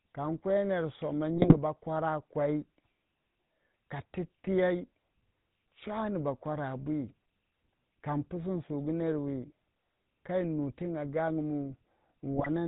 kan kwe nere soma nyingi bakwara kwai ka tittei chwani bakwara bwi kan pusu insugu nerwi ln nu teng gangu mu ln wanan